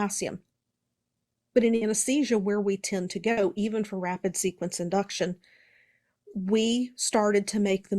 potassium. But in anesthesia, where we tend to go, even for rapid sequence induction, we started to make the